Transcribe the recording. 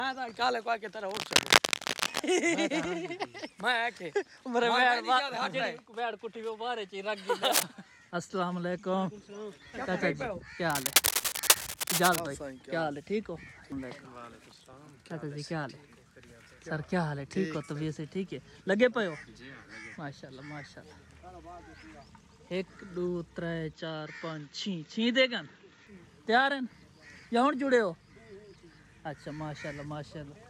ਮੈਂ ਤਾਂ ਕਾਲੇ ਕੋ ਆ ਕੇ ਤੇਰਾ ਹੋਰ ਚੱਕੋ अस्सलाम वालेकुम चाचा जी क्या हाल है इजाज भाई क्या हाल है ठीक हो चाचा जी क्या हाल है सर क्या हाल है ठीक हो तबीयत से ठीक है लगे पे हो माशाल्लाह माशाल्लाह एक दो त्रे चार पाँच छी छी देगा तैयार हैं या हूँ जुड़े हो अच्छा माशाल्लाह माशाल्लाह